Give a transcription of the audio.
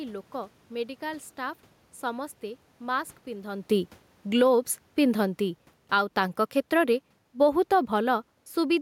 ଲୋକ medical staff, ସମସ୍ତେ mask ପିନ୍ଧନ୍ତି, ଗ୍ଳୋଭ୍‌ସ ପିନ୍ଧନ୍ତି, ଆଉ ତାଙ୍କ କ୍ଷେତ୍ରରେ ବହୁତ ଭଲ ସୁବିଧା